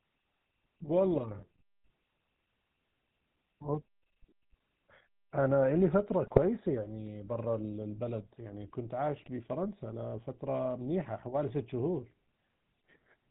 والله أوك. انا لي فترة كويسة يعني برا ال- البلد يعني كنت عايش بفرنسا لفترة منيحة حوالي ست شهور